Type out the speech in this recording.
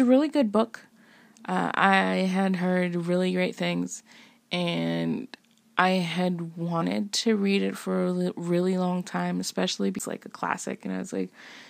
a really good book. Uh, I had heard really great things, and I had wanted to read it for a really long time, especially because it's like a classic, and I was like,